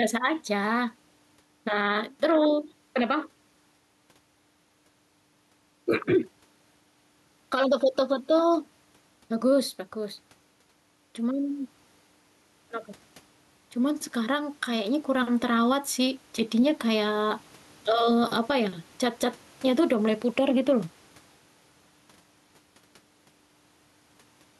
biasa aja. Nah, terus kenapa? Kalau untuk foto-foto bagus, bagus. Cuman Cuman sekarang kayaknya kurang terawat sih. Jadinya kayak eh, apa ya? Cat-catnya tuh udah mulai pudar gitu loh.